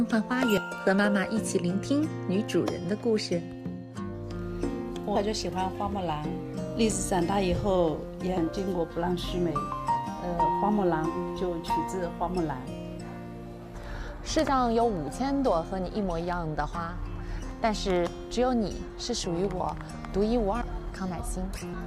幻花园，和妈妈一起聆听女主人的故事。我就喜欢花木兰，立志长大以后也要样，巾帼不让须眉。呃，花木兰就取自花木兰。世上有五千朵和你一模一样的花，但是只有你是属于我独一无二康乃馨。